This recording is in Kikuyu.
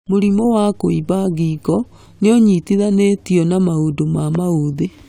Mũrimũ wa kũimba ngingo nĩũnyitithanĩtio na maũndũ ma maũthĩ